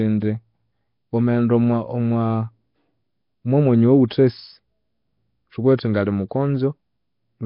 indi wamaghenda omwa omwaa omomwanya owaghuthasi, thubughe thuthi ngali mukonzo